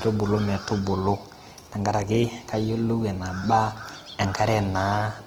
nkaitubulu metubulu tenkaraki kayieu nayiolou eneba enkare